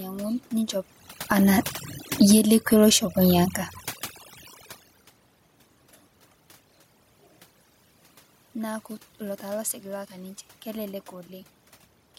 nishop ana yie lekwe oshopo nyia anga ,naaku lo taa losek loata ninje kelelek oleng